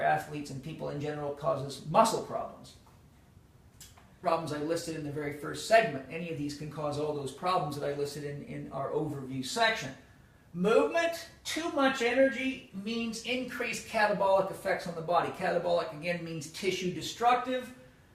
athletes and people in general causes muscle problems. problems I listed in the very first segment, any of these can cause all those problems that I listed in, in our overview section. Movement, too much energy means increased catabolic effects on the body. Catabolic, again, means tissue destructive,